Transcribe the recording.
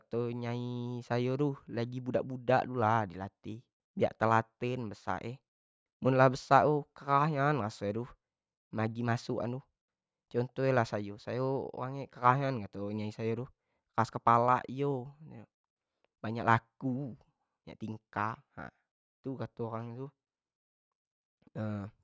budak-budak tu lah di latih biak telaten besak nyo,, biak lah besak tu keras nian raso nyo tu, contoh no sayo sayo tu orang nyo keras nian, keras kepala iyo, banyak laku banyak tingkah, cuma